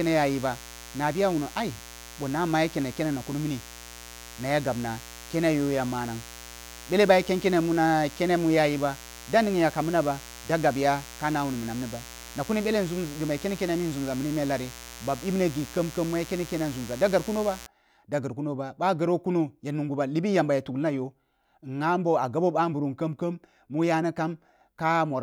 kene yayi ba nabiya uluni ai boh na ma ya ken ni kene na kuni m, n. Na ya yabna kene yo ya manang bele ba ya ken kene muna kene mu yayi ba da ningya kamana ba da gabya ka na uluni minan ni ba na kuni bele nzum gho muya ken ni kene ah mi nzumza mini melaru ba bibne ghi khem-khem mu ya ken ni kene nzumza da gaí kuno ba – da gar kuno ba, ɓa garo kuno ya nunghu ba libi yamba ya tuglina yo ngham bo a gabo ba nburun kham-kham mu yani kam ka mora